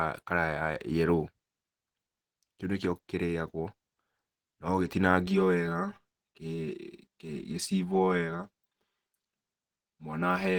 yerũ. Kĩu nĩkĩo kĩrĩyagwo, no gĩtinangio wega, gĩcibwo wega mwana aheo,